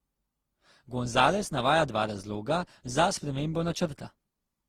Gonzales navaja dva razloga za spremembo načrta.